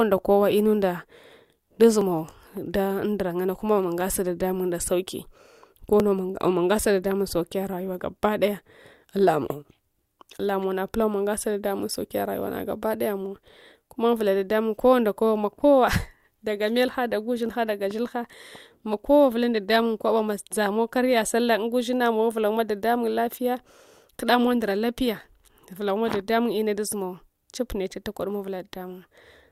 nda koka inunda dadamun saukiya rayawa gabadaya alamun alamun napita alamun napita alamun ma angesa dadamun saukiya rayuwa gabadaya kuma anvla dadamun makowa nda kowa daga melha daga uzhurha daga zhilha makowa vlam dadamun kwaba ma dats mun karya sala anga uzhinayin muwo anga uzhina muwo mavlan dadamun